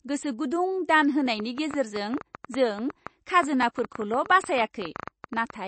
गोसोगुदुं दान होनायनि गेजेरजों, जों खाजोनाफोरखौल' बासायाखै, नाथाय